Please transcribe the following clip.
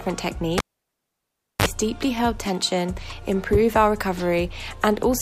different techniques deeply held tension, improve our recovery, and also